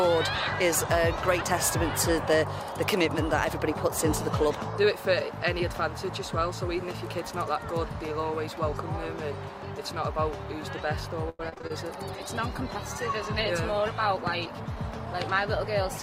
award is a great testament to the, the commitment that everybody puts into the club. Do it for any advantage as well, so even if your kid's not that good, they'll always welcome them and it's not about who's the best or whatever, is it? It's non-competitive, isn't it? Yeah. It's more about like like my little girl's